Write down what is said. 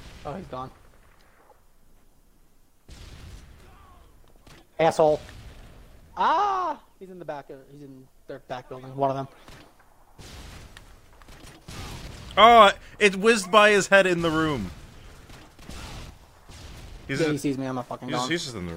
Oh, he's gone. Asshole. Ah! He's in the back of, uh, he's in their back building, one of them. Oh, it whizzed by his head in the room. He's yeah, in, he sees me, I'm a fucking he's, he's just in the